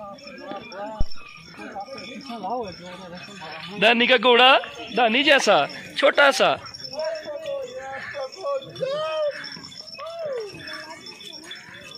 दानी का घोड़ा दानी जैसा छोटा सा